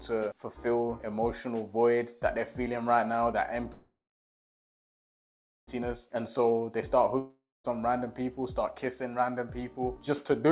to fulfill emotional void that they're feeling right now, that emptiness. And so they start hooking some random people, start kissing random people just to do